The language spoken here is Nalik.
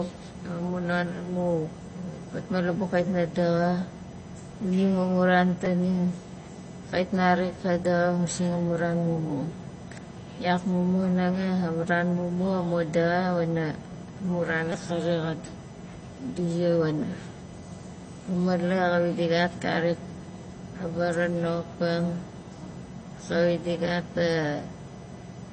amu non amu matmalabuk kait na daxa xuning ma mun ran taning kait nari ka daxa masing amu ran mumua yak mumua hanga amu ran mumua mo daxa wana amu ran akari x- at di zi wana a mala xawit di gat karik a varanopang kawit di gat